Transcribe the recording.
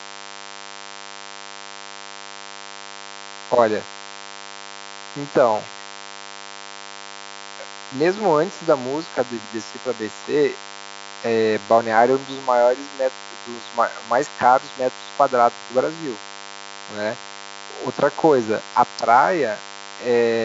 Olha, então, mesmo antes da música do IBDC para BC, é, Balneário é um dos maiores metros, dos ma- mais caros metros quadrados do Brasil, né? Outra coisa, a praia, é,